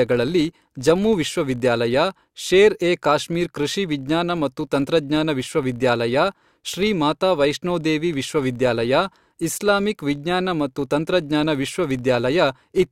ಜಮ್ಮು ವಿಶ್ವವಿದ್ಯಾಲಯ, ಶೇರ್ ಎ ಕಾಶ್ಮೀರ್ ಕೃಷಿ ವಿಜ್ಞಾನ ಮತ್ತು ತಂತ್ರಜ್ಞಾನ ವಿಶ್ವವಿದ್ಯಾಲಯ, ಶ್ರೀ ಮಾತಾ ವೈಷ್ಣೋ ದೇವಿ ವಿಶ್ವವಿದ್ಯಾಲಯ, ಇಸ್ಲಾಮಿಕ್ ವಿಜ್ಞಾನ ಮತ್ತು ತಂತ್ರಜ್ಞಾನ ವಿಶ್ವವಿದ್ಯಾಲಯ,